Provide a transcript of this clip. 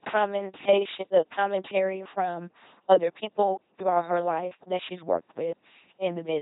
commentation uh, commentary from other people throughout her life that she's worked with in the